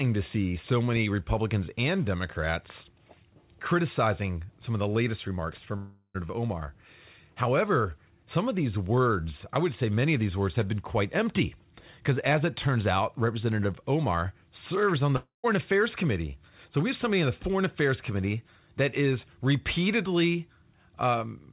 to see so many Republicans and Democrats criticizing some of the latest remarks from Representative Omar. However, some of these words, I would say many of these words, have been quite empty. Because as it turns out, Representative Omar serves on the Foreign Affairs Committee. So we have somebody in the Foreign Affairs Committee that is repeatedly um,